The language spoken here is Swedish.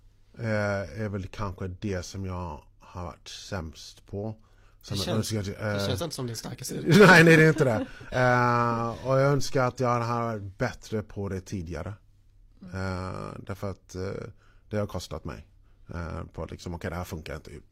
eh, är väl kanske det som jag har varit sämst på. Som det, känns, önskar, eh, det känns inte som din starka sida. nej, nej, det är inte det. Eh, och jag önskar att jag hade varit bättre på det tidigare. Eh, därför att eh, det har kostat mig. Eh, på att liksom, okej okay, det här funkar inte ut.